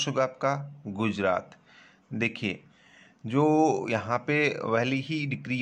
होगा आपका गुजरात देखिए जो यहाँ पे वहली ही डिक्री